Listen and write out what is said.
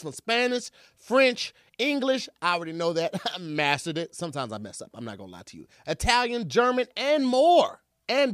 from Spanish, French, English. I already know that. I mastered it. Sometimes I mess up. I'm not going to lie to you. Italian, German, and more. And